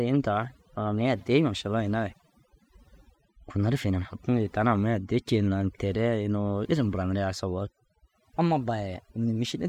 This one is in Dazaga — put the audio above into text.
amii addii ru mašalla ini ai kuno ru finim nêe tani amii addii ciina teere i unnu ilim buranirigaa sobou ru amma ba ye unnu mîšil